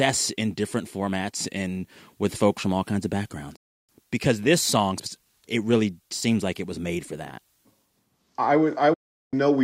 in different formats and with folks from all kinds of backgrounds. Because this song, it really seems like it was made for that. I would I no, we